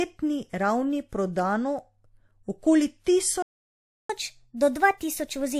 letni ravni prodano okoli tisoč do dva tisoč vozil.